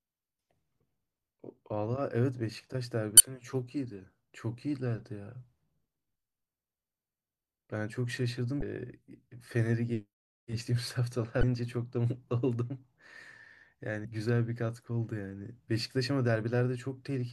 Valla evet Beşiktaş derbilerde sene çok iyiydi. Çok iyilerdi ya. Ben çok şaşırdım. e, Fener'i ge- geçtiğimiz haftalarda yenince çok da mutlu oldum. Yani güzel bir katkı oldu yani. Beşiktaş ama derbilerde çok tehlikeliydi